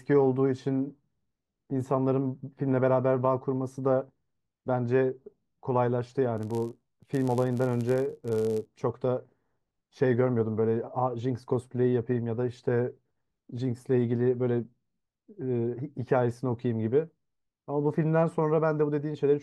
Eski olduğu için insanların filmle beraber bağ kurması da bence kolaylaştı yani bu film olayından önce e, çok da şey görmüyordum böyle "Aa, Jinx cosplay'i yapayım ya da işte Jinx'le ilgili böyle e, hi- hikayesini okuyayım gibi. Ama bu filmden sonra ben de bu dediğin şeyleri